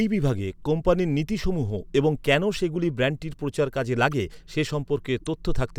এই বিভাগে কোম্পানির নীতিসমূহ এবং কেন সেগুলি ব্র্যান্ডটির প্রচারে কাজে লাগে সে সম্পর্কে তথ্য থাকতে